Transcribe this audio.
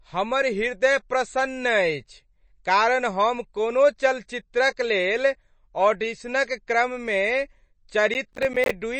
हमर हृदय प्रसन्न अछि कारण हम कोनो चलचित्रक लेल ऑडिशनक क्रममे चरित्रमे डूबि